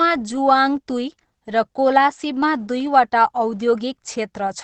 जुआङतुई र कोलासिबमा दुईवटा औद्योगिक क्षेत्र